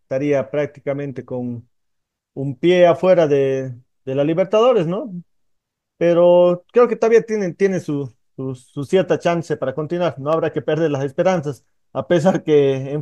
estaría prácticamente con un pie afuera de, de la Libertadores, ¿no? Pero creo que todavía tienen, tiene su, su, su cierta chance para continuar, no habrá que perder las esperanzas, a pesar que